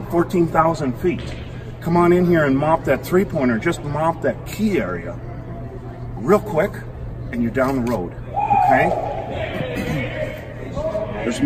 14,000 feet. Come on in here and mop that three pointer, just mop that key area real quick and you're down the road, okay? There's